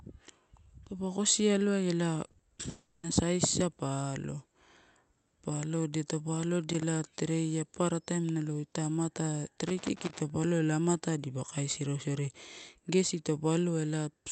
taupe kosi aloaia ela sais pa alo pa alodia taupa allodia ela treia. Papara taim na lo ita amatae, trei kiki taupa aloa ela amate dipa kaisi rausia are gesi ela